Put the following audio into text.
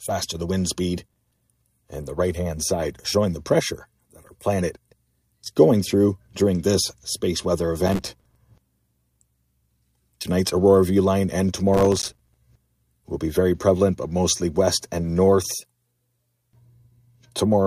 faster the wind speed, and the right hand side showing the pressure that our planet is going through during this space weather event. Tonight's aurora view line and tomorrow's will be very prevalent, but mostly west and north. Tomorrow,